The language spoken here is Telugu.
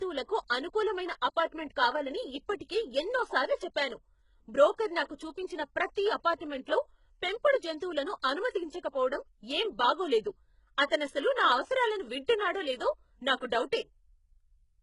జంతువులకు అనుకూలమైన అపార్ట్మెంట్ కావాలని ఇప్పటికే ఎన్నోసార్లు చెప్పాను. బ్రోకర్ నాకు చూపించిన ప్రతీ అపార్ట్మెంట్లో పెంపుడు జంతువులను అనుమతించకపోవడం ఏం బాగోలేదు. అతనసలు నా అవసరాలను వింటున్నాడో లేదో నాకు డౌటే.